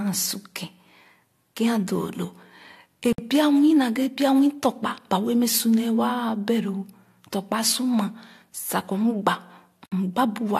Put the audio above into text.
naa su kèn kèn doo lo ee pya nwii naghe pya nwii tɔ̃ kpa ba wɛɛ mɛ sunee behlesh tɔ̃ kpa su ma sa kɔ m gba mgba bu wa